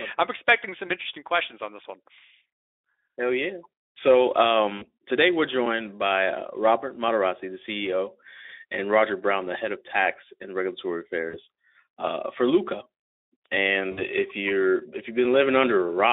I'm expecting some interesting questions on this one. Hell yeah. So um, today we're joined by uh, Robert Materazzi, the CEO, and Roger Brown, the head of tax and regulatory affairs uh, for Lukka. And if you're if you've been living under a